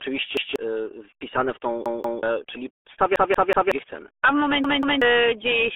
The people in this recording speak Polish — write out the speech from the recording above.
oczywiście y, wpisane w tą cechę, czyli stawiamy dom tam, gdzie chcemy. A w momencie, gdy dzieje